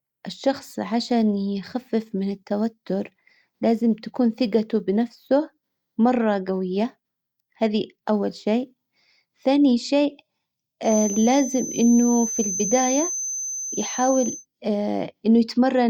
الشخص عشان يخفف من التوتر. لازم تكون ثجته بنفسه مرة قوية هذي اول شي. ثاني شي اه لازم انه في البداية يحاول اه انه يتمرن